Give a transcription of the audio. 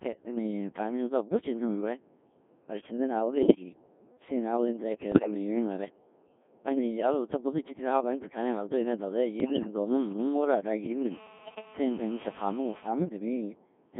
inii tanii zaga bu centiŋa mire ercinti ni au hêyi siin awurii ndi e kee ri ni inii ŋare inii yaluu te buzu cii tiisiŋare abba inta ye tanee ŋarduu ini ai dazaga ru yêenir ni dowumuu muummi muure raa daa yêenir ŋa te inta înni kee faamume? Faamurde bêyi yinii